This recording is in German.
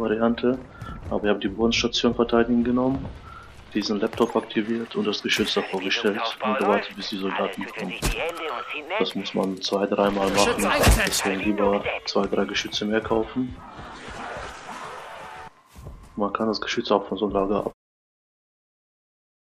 Variante. Aber wir haben die Bodenstation verteidigen genommen, diesen Laptop aktiviert und das Geschütz davor gestellt und gewartet, bis die Soldaten kommen. Das muss man zwei, dreimal machen, deswegen lieber zwei, drei Geschütze mehr kaufen. Man kann das Geschütz auch von so einem Lager abstellen.